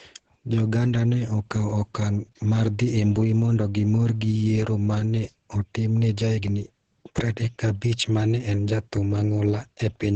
Jo-Ganda ne okawo okang ' mar dhi e mbui mondo gimor gi yiero ma ne otim ne jahigini 35 ma ne en jathum mang'ula e